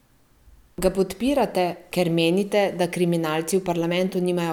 Ga podpirate, ker menite, da kriminalci v parlamentu nimajo